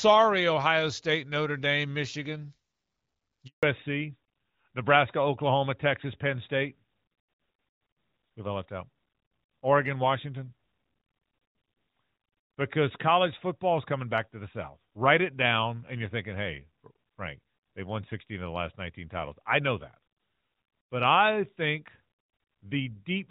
Sorry, Ohio State, Notre Dame, Michigan, USC, Nebraska, Oklahoma, Texas, Penn State. Who have I left out? Oregon, Washington because college football is coming back to the South. Write it down, and you're thinking, hey, Frank, they've won 16 of the last 19 titles. I know that. But I think the deep